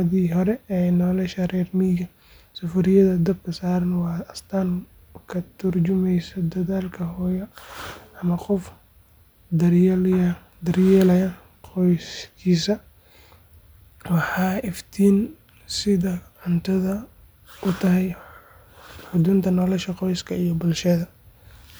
hore ee nolosha reer miyiga. Sufuuriyad dabka saaran waa astaan ka tarjumeysa dadaalka hooyo ama qof daryeelaya qoyskiisa, waxayna iftiiminaysaa sida cuntada u tahay xudunta nolosha qoyska iyo bulshadaba.